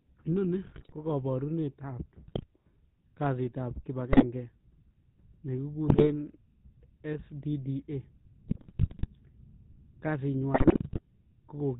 Inoni ko koborunetab kasitab kibagenge, nekikuren SDDA, kasinywan ko